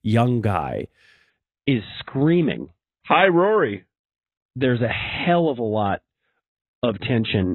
young guy is screaming, "Hi, Rory!" There's a hell of a lot of tension